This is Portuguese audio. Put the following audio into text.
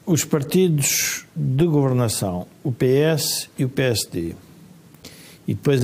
os partidos de governação, o PS e o PSD, e depois